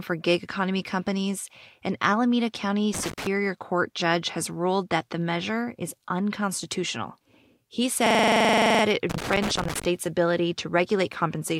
for gig economy companies, an Alameda County Superior Court judge has ruled that the measure is unconstitutional. He said it infringed on the state's ability to regulate compensation